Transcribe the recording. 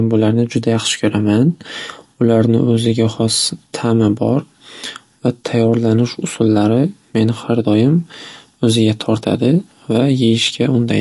bularni juda yaxshi ko'raman. Ularni o'ziga hos ta'mi bor va tayyorlanish usullari meni har doyim o'ziga tortadi va yeyishga undaydi.